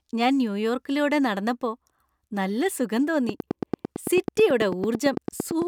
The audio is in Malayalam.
ഞാൻ ന്യൂയോർക്കിലൂടെ നടന്നപ്പോ നല്ല സുഖം തോന്നി. സിറ്റിയുടെ ഊർജ്ജം